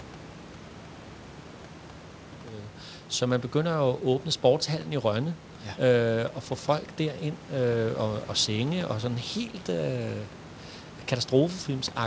gæster, der skal hjem og holde jul andre mm. steder. Så, øh, så man begynder jo at åbne sportshallen i Rønne ja. øh, og få folk derind øh, og, og senge, og sådan helt øh, katastrofefilmsagtigt.